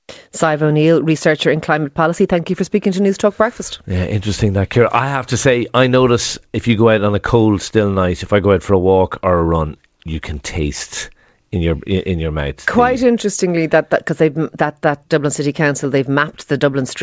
Sadhbh O'Neill, researcher in climate policy, thank you for speaking to News Talk Breakfast. Yeah, interesting that, Ciara. I have to say, I notice if you go out on a cold, still night, if I go out for a walk or a run, you can taste in your in your mouth. Quite interestingly, that that because they that that Dublin City Council they've mapped the Dublin